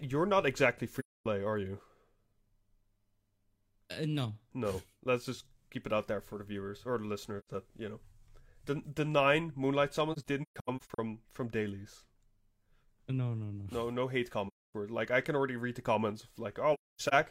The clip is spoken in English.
you're not exactly free play, are you? Uh, no. No. Let's just keep it out there for the viewers or the listeners that you know, the the nine Moonlight summons didn't come from from dailies. No, no, no. No, no hate comments. for like I can already read the comments of like, oh, sack.